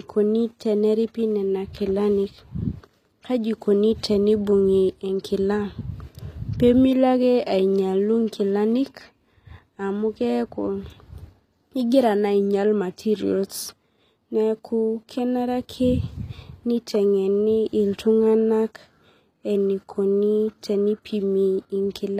enikuni tenim